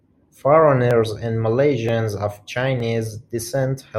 Foreigners and Malaysians of Chinese descent